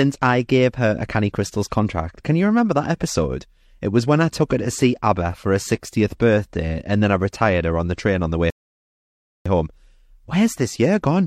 I gave her a Canny Crystals contract? Can you remember that episode? It was when I took her to see ABBA for her 60th birthday, and then I retired her on the train on the way home. Where's this year gone?